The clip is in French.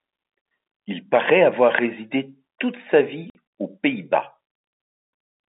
Il paraît avoir résidé toute sa vie aux Pays-Bas.